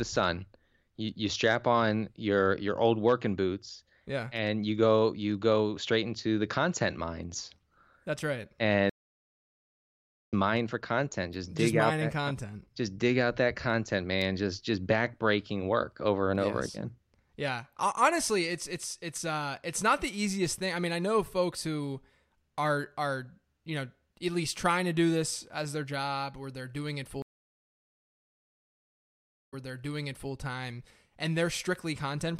sun, you, you strap on your your old working boots, yeah, and you go you go straight into the content mines. That's right. And mine for content. Just dig just out that, content. Just dig out that content, man. Just just back breaking work over and yes. over again. Yeah. Honestly, it's it's it's uh it's not the easiest thing. I mean, I know folks who are are you know at least trying to do this as their job or they're doing it full time and they're strictly content